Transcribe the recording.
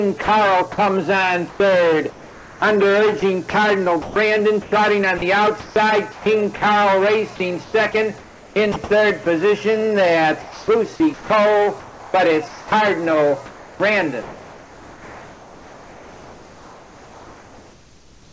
Carl comes on third. Under urging Cardinal Branden trotting on the outside. King Carl racing second. In third position, that's Lucy Cole, but it's Cardinal Branden.